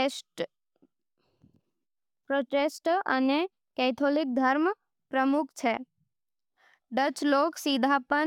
प्रोटेस्टेंट अने कैथोलिक धर्म प्रमुख होवे। डच लोग सीधापन,